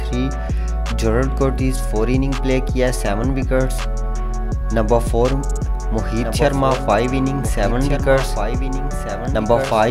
three Gerald Coetzee four inning play किया seven wickets number four Mohit Sharma five inning seven wickets number five